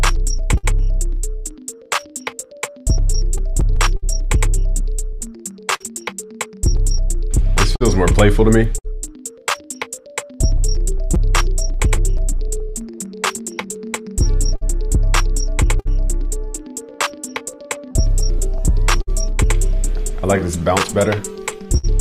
playful to me. I like this bounce better.